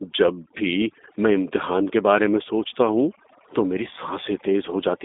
جب بھی میں امتحان کے بارے میں سوچتا ہوں تو میری سانسیں تیز ہو جاتی